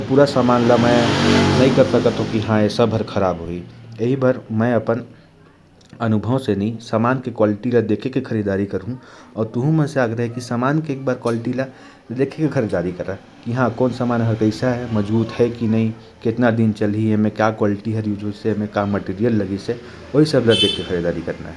पसंद करता हूँ।